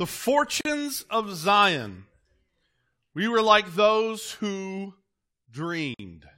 the fortunes of Zion, we were like those who dreamed.